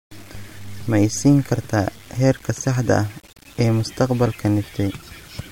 ma i siin kartaa heerka saxda ah ee mustaqbalka nifty